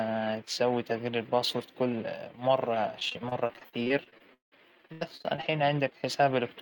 بنضعط حفظ، وا-